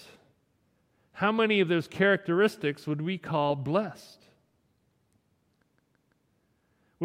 how many of those characteristics would we call blessed?